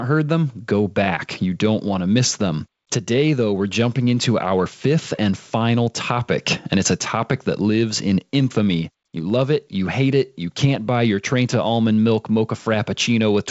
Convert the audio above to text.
heard them, go back. You don't want to miss them. Today, though, we're jumping into our fifth and final topic, and it's a topic that lives in infamy you love it, you hate it, you can't buy your Trenta almond milk mocha frappuccino with